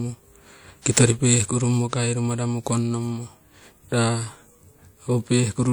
kitori peh kurummo kairumaramo kongnommo ho pehkuru